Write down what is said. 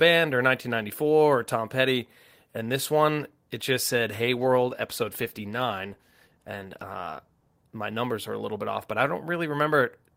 band or 1994 or Tom Petty. And this one, it just said, Hey, world, episode 59. And uh, my numbers are a little bit off, but I don't really remember